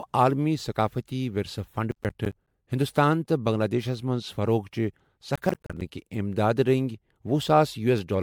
،عالمی ثقافٔتی ورثہ فنٛڈ پیٹھہٕ ہِنٛدوستان تہ بنٛگلہ دیشس منز فروغچہِ سكھر كرنٕكہِ اِمدادٕ رنگہِ وُہ ساس یو ایس ڈالر